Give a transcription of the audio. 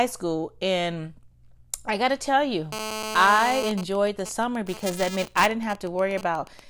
school. And I got to tell you, I enjoyed the summer because that meant I didn't have to worry about